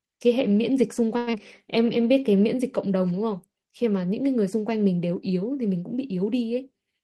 cái hệ miễn dịch xung quanh em em biết cái miễn dịch cộng đồng đúng không khi mà những cái người xung quanh mình đều yếu thì mình cũng bị yếu đi ấy